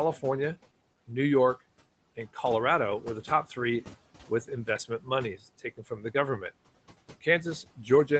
California, New York, and Colorado were the top three with investment monies taken from the government. Kansas, Georgia,